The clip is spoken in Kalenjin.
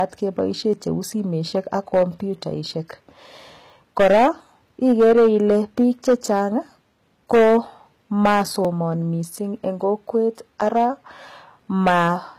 keboishe cheu simeshek ak komputaishek kora ikere ile biik che chang komasomon mising eng kokwet ara